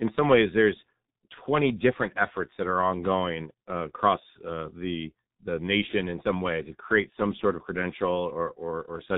in some ways there's 20 different efforts that are ongoing uh, across uh, the the nation in some way to create some sort of credential or, or, or such.